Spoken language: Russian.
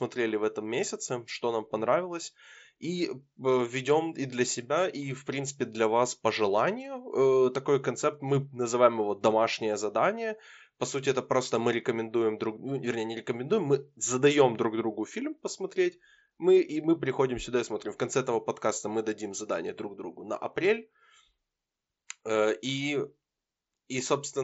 смотрели в этом месяце, что нам понравилось, и э, введем и для себя, и, в принципе, для вас по желанию. Э, такой концепт, мы называем его «домашнее задание», по сути, это просто мы рекомендуем друг, ну, вернее, не рекомендуем, мы задаем друг другу фильм посмотреть, мы и мы приходим сюда и смотрим. В конце этого подкаста мы дадим задание друг другу на апрель, э, и и, собственно,